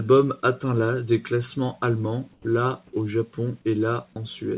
L'album atteintla des classements allemands, la au Japon, et la en Suède.